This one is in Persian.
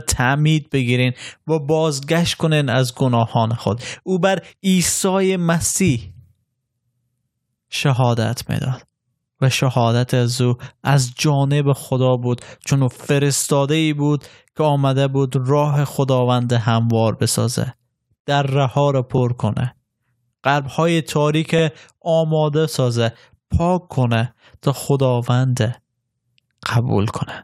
تعمید بگیرین و بازگشت کنین از گناهان خود او بر عیسی مسیح شهادت میداد و شهادت از او از جانب خدا بود چون فرستاده ای بود که آمده بود راه خداوند هموار بسازه در رها را پر کنه قلب های تاریک آماده سازه پاک کنه تا خداوند قبول کنه